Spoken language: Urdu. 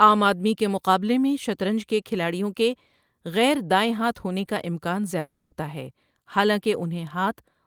عام آبادی کے مقابلے میں، شطرنج کے کھلاڑیوں کے غیر دائیں ہاتھ ہونے کا امکان زیادہ ہوتا ہے، حالانکہ انہیں ہاتھ